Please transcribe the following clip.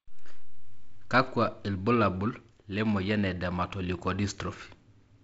kakwa ilbulabul emoyian e Dermatoleukodystrophy?